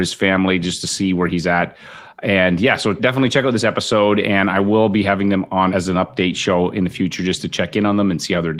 his family just to see where he's at. And yeah, so definitely check out this episode. And I will be having them on as an update show in the future just to check in on them and see how they're